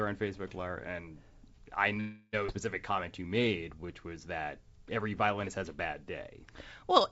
on Facebook, Lar, and I know specific comment you made, which was that every violinist has a bad day. Well,